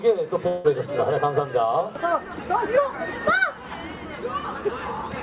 또 패스를 해줬습니다. 네, 감사합니다. 자, 자, 뒤로! 자!